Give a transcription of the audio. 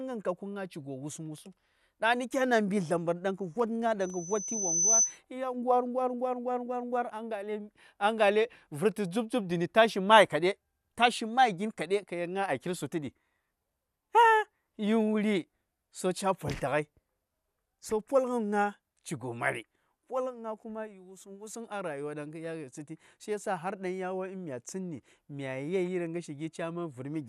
yan-ngha ca: dangni kya:na mɓi zamɓar kə vot ŋa:, ngwa:r, ngwa:r, ngwa:r, ngwa:r, ngwa:r, ngwa:r, ngwa:r, ngwa:r, ŋa:lai, ya ŋa:lai minti dzup-dzup dəni ta:shi ma:y minti ta:shi ma:y cip, ka yel ŋa: kir sutuɗi yin wuri? To ca: poltəghai. To polgən ŋa: ci gwos mari. polgən ŋa: kuma yi wusəŋ-wusəŋ a rayuwa ɗaŋ kə yeli. Polgən ŋa: ci minti mbəslən a ra:wos. Shiyasa har yawon mha tsitni, mya yel ngirshi ca vhr mi